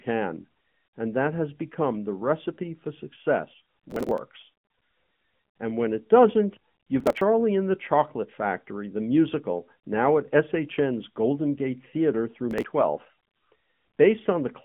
can. And that has become the recipe for success when it works. And when it doesn't, you've got Charlie and the Chocolate Factory, the musical, now at SHN's Golden Gate Theater through May 12th. Based on the